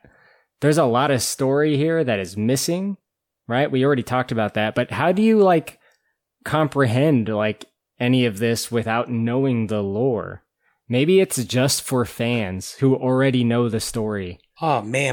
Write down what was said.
There's a lot of story here that is missing, right? We already talked about that, but how do you like comprehend like any of this without knowing the lore? Maybe it's just for fans who already know the story. Oh man,